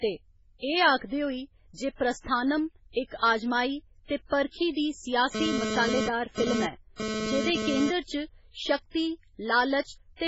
एह्‌‌ आखदे होई जे प्रस्थानम इक आजमाई ते परखी दी सियासी मसालेदार फिल्म ऐ जेह्‌दे केंद्र च शक्ति, लालच